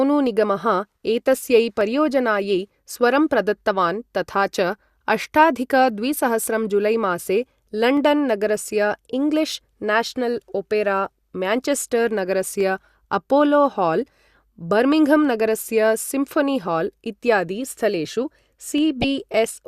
सोनू निगमः एतस्यै परियोजनायै स्वरं प्रदत्तवान् तथा च अष्टाधिक द्विसहस्रं जुलै मासे लण्डन् नगरस्य इङ्ग्लिष् न्याषनल् ओपेरा, म्यान्चेस्टर् नगरस्य अपोलो हाल्, बर्मिन्घम् नगरस्य सिम्फोनी हाल् इत्यादि स्थलेषु सी.बी.एस.ओ.